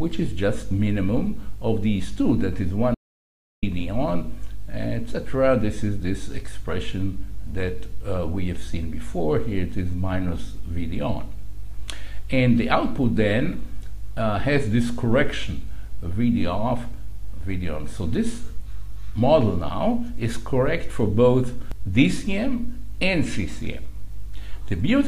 which is just minimum of these two, that is 1 VD on, etc. This is this expression that uh, we have seen before. Here it is minus VD on. And the output then uh, has this correction, VD off, VD on. So this model now is correct for both DCM and CCM. The beauty